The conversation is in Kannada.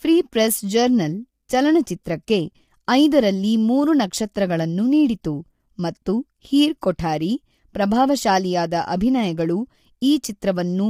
ಫ್ರೀ ಪ್ರೆಸ್ ಜರ್ನಲ್ ಚಲನಚಿತ್ರಕ್ಕೆ ಐದರಲ್ಲಿ ಮೂರು ನಕ್ಷತ್ರಗಳನ್ನು ನೀಡಿತು ಮತ್ತು ಹೀರ್ ಕೊಠಾರಿ, ಪ್ರಭಾವಶಾಲಿಯಾದ ಅಭಿನಯಗಳು ಈ ಚಿತ್ರವನ್ನು